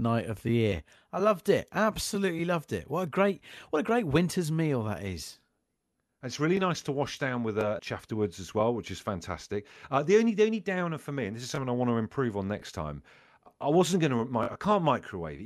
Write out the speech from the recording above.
night of the year. I loved it. Absolutely loved it. What a great, what a great winter's meal that is. It's really nice to wash down with a afterwards as well, which is fantastic. Uh, the only the only downer for me, and this is something I want to improve on next time. I wasn't going to. I can't microwave it.